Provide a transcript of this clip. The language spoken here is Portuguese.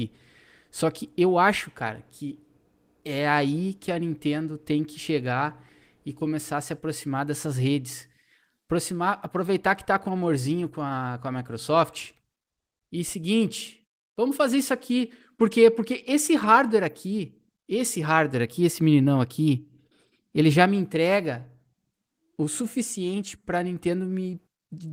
Só que eu acho, cara, que é aí que a Nintendo tem que chegar e começar a se aproximar dessas redes. Aproximar, aproveitar que está com amorzinho com a, com a Microsoft. E seguinte, vamos fazer isso aqui. Por quê? Porque esse hardware aqui, esse hardware aqui, esse meninão aqui, ele já me entrega o suficiente para a Nintendo me